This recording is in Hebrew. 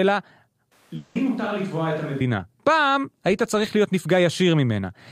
השאלה, מותר לתבוע את המדינה? פעם היית צריך להיות נפגע ישיר ממנה.